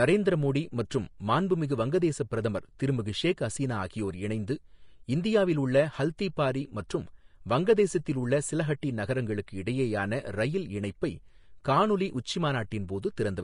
நரேந்திர மோடி மற்றும் மாண்புமிகு வங்கதேசப் பிரதமர் திருமிகு ஷேக் ஹசீனா ஆகியோர் இணைந்து இந்தியாவில் உள்ள ஹல்திபாரி மற்றும் வங்கதேசத்தில் உள்ள சிலஹட்டி நகரங்களுக்கு இடையேயான ரயில் இணைப்பை காணொலி உச்சி மாநாட்டின் போது திறந்து